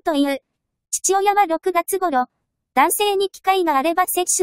という。父親は6月頃、男性に機会があれば接種